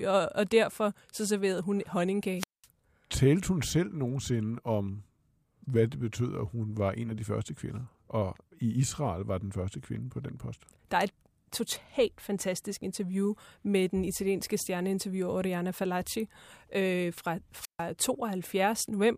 og, og derfor så serverede hun honningkage. Talte hun selv nogensinde om, hvad det betød, at hun var en af de første kvinder? og i Israel var den første kvinde på den post. Der er et totalt fantastisk interview med den italienske stjerneinterviewer Oriana Fallaci øh, fra, fra 72, november